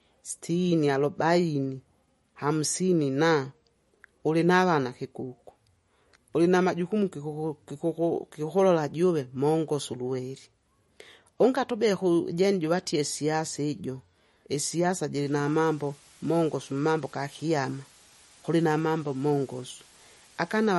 stini arobaini, hamsini na. Ulinavana kikuku, ulinamajukumu kikuku- kikuku- kukulola juve mongosu ulweri. Ungati ube ku- jene juvatie siasa ijo, isiasa jilinamambo, mongosu mmambo gakyama, kulinamambo mongosu. Akanava